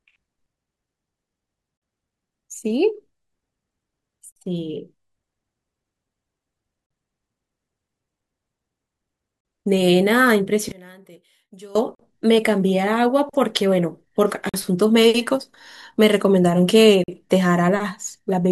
¿Sí? Sí, nena, impresionante. Yo me cambié a agua porque, bueno, por asuntos médicos me recomendaron que dejara las, las